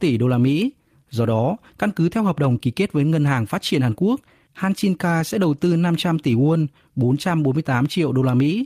tỷ đô la Mỹ. Do đó, căn cứ theo hợp đồng ký kết với Ngân hàng Phát triển Hàn Quốc, Hanchinka sẽ đầu tư 500 tỷ won, 448 triệu đô la Mỹ